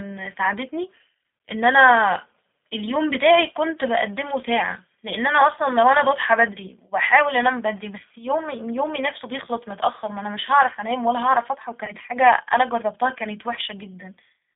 ساعدتني إن أنا اليوم بتاعي كنت بقدمه ساعة لإن أنا اصلا لو أنا بصحى بدري وبحاول أنام بدري بس يومي- يومي نفسه بيخلص متأخر ما أنا مش هعرف أنام ولا هعرف أصحى وكانت حاجة أنا جربتها كانت وحشة جدا